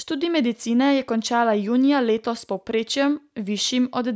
Študij medicine je končala junija letos s povprečjem, višjim od